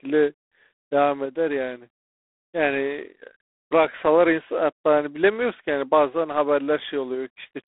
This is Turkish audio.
şekilde devam eder yani. Yani bıraksalar insan hatta hani bilemiyoruz ki yani bazen haberler şey oluyor ki işte